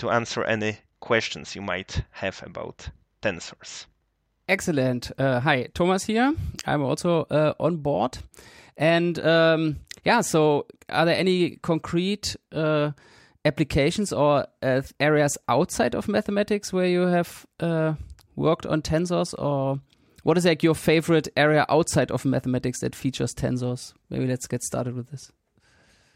to answer any questions you might have about tensors. Excellent. Uh, hi, Thomas here. I'm also uh, on board. And um, yeah, so are there any concrete uh, applications or uh, areas outside of mathematics where you have uh, worked on tensors? Or what is like your favorite area outside of mathematics that features tensors? Maybe let's get started with this.